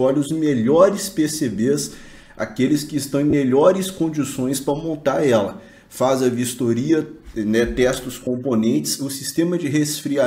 os melhores PCBs, aqueles que estão em melhores condições para montar ela. Faz a vistoria, né, testa os componentes, o sistema de resfriamento